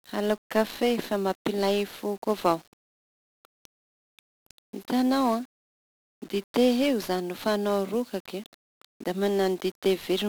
Halako kafe fa mampilay foko avao hitañao an! Dite rehefa añao rokaky da mañano dit